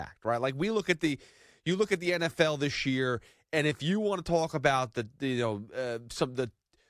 stacked, right? Like we look at the, you look at the NFL this year, and if you want to talk about the, you know, uh, some the